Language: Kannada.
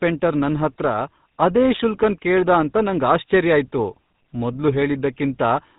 ಕಾರ್ಪೆಂಟರ್ ನನ್ ಹತ್ರ ಅದೇ ಶುಲ್ಕನ್ ಕೇಳ್ದ ಅಂತ ನಂಗ್ ಆಶ್ಚರ್ಯ ಆಯ್ತು. ಮೊದ್ಲು ಹೇಳಿದ್ದಕ್ಕಿಂತ